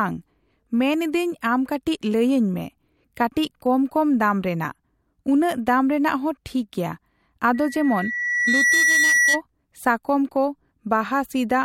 ᱢᱮᱱᱤᱫᱟᱹᱧ ᱟᱢ ᱠᱟᱴᱤᱪ ᱞᱟᱹᱭᱟᱹᱧ ᱢᱮ᱾ ᱠᱟᱴᱤᱪ ᱠᱚᱢᱼᱠᱚᱢ ᱫᱟᱢ ᱨᱮᱱᱟᱜ᱾ ᱩᱱᱟᱹᱜ ᱫᱟᱢ ᱨᱮᱱᱟᱜ ᱦᱚᱸ ᱴᱷᱤᱠᱜᱮᱟ᱾ ᱟᱫᱚ ᱡᱮᱢᱚᱱ ᱞᱩᱛᱩᱨ ᱨᱮᱱᱟᱜ ᱠᱮ ᱥᱟᱠᱚᱢ ᱠᱚ, ᱵᱟᱦᱟ ᱥᱤᱫ ᱟᱜ᱾